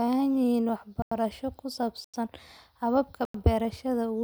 baahan yihiin waxbarasho ku saabsan hababka beerashada ugu